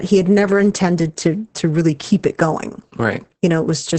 he had never intended to to really keep it going. Right. You know, it was